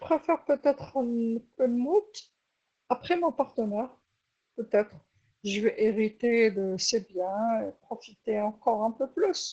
نورث أملاكه، نستفاد شويا أكثر.